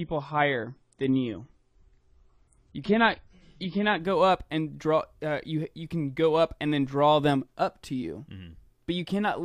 people higher than you. You cannot you cannot go up and draw. Uh, you you can go up and then draw them up to you. Mm-hmm but you cannot